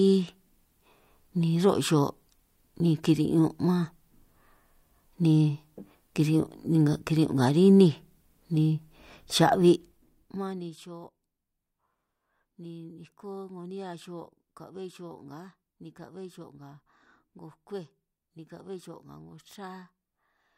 ni ro' xo', ni kiri'ñun' man ni kiri'ñun' ni nga kiri'ñun' nga rininj ni xa'bi' man ni xo', ni niko 'ngo nihia xo' ni ka'be xo' ngaj ni ka'be' xo' nga 'ngo kwej, ni ka'be xo' nga 'ngo chra